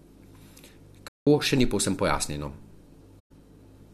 Kako, še ni povsem pojasnjeno.